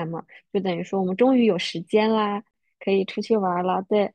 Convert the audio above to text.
嘛，就等于说我们终于有时间啦，可以出去玩儿啦，对，